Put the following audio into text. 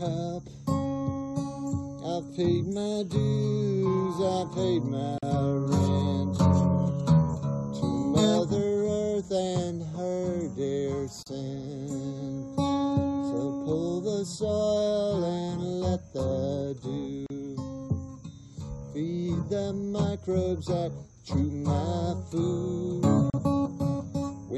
cup. I've paid my dues, I paid my rent to Mother Earth and her dear scent. So pull the soil and let the dew feed the microbes that chew my food.